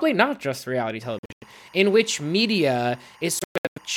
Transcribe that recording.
not just reality television in which media is sort of